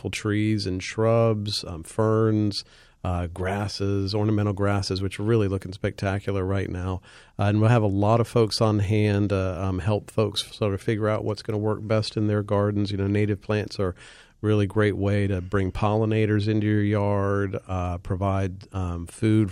trees and shrubs, um, ferns uh, grasses, ornamental grasses, which are really looking spectacular right now. Uh, and we'll have a lot of folks on hand uh, um, help folks sort of figure out what's going to work best in their gardens. You know, native plants are really great way to bring pollinators into your yard, uh, provide um, food